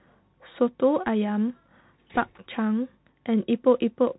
Soto Ayam Bak Chang and Epok Epok